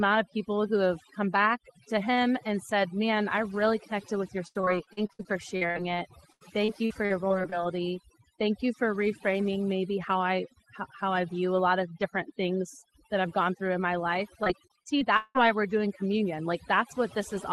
amount of people who have come back to him and said, "Man, I really connected with your story. Thank you for sharing it. Thank you for your vulnerability. Thank you for reframing maybe how I how, how I view a lot of different things that I've gone through in my life." Like, T, that's why we're doing communion. Like that's what this is